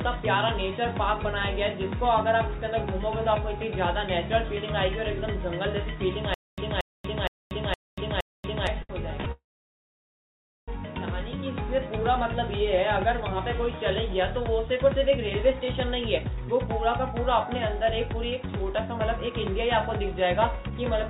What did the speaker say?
इतना प्यारा nature park बनाया गया है जिसको अगर आप इसके अंदर घूमोगे तो आपको इतनी ज़्यादा नेचुरल फीलिंग आएगी और एकदम जंगल जैसी फीलिंग फ्रेश हो जाएगा यानी कि इससे पूरा मतलब ये है अगर वहाँ पे कोई चले गया तो वो सिर्फ और सिर्फ एक रेलवे स्टेशन नहीं है वो पूरा का पूरा अपने अंदर एक पूरी एक छोटा सा मतलब एक इंडिया ही आपको दिख जाएगा कि मतलब